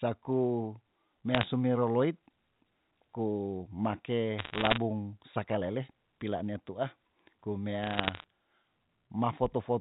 saku mea sumero loit ku make labung sakalele pila ne tuah ku mea ma foto